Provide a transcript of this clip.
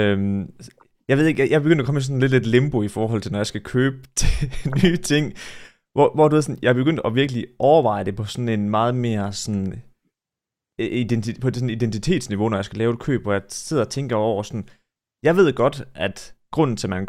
øhm, jeg ved ikke, jeg, jeg begynder at komme i sådan lidt et limbo i forhold til, når jeg skal købe nye ting, hvor, hvor du ved sådan, jeg begyndt at virkelig overveje det på sådan en meget mere sådan, identi- på sådan identitetsniveau, når jeg skal lave et køb, hvor jeg sidder og tænker over sådan, jeg ved godt, at grunden til, at man